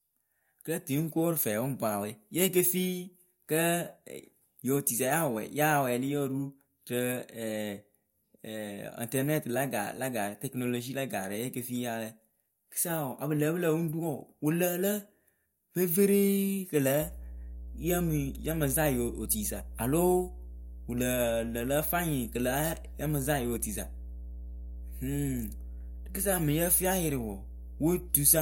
Kɨ yǝ tɨ yɨŋ ko rɨ fɛɛpʊŋpwaa we yeeke fii kǝ yɨ otuisa ya wɛɛlɩ yo ru kǝ́ ɛŋtɛrnɛti la ga la gaarǝ tɛkɨnolozi la gaarǝ yeke fii ya lɛ rɨkɨsa wǝǝ ya pɨ lǝ́ǝ pǝ́ lǝ wɨŋ ru wǝǝ wɨ lǝ lǝ veferee kɨ lǝ ya mɨ ya mɨ za yio otuisa aloo wɨ lǝǝ lǝ lǝ fanyɩ kɨ la ya mɨ za yɨ otuisa kɨsa mɨŋ yǝ fɨ ya yɩrɩ wǝ wɨ tuisa